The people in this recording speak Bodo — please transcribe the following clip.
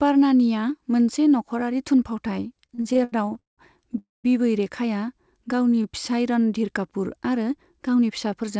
नानीआ मोनसे नखरारि थुनफावथाइ, जेराव बिबै रेखाया गावनि फिसाइ रणधीर कापूर आरो गावनि फिसाफोरजों